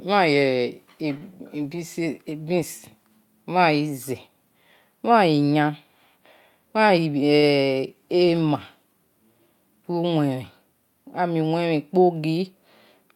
emie ma, i beans, owen-mhin ikpogi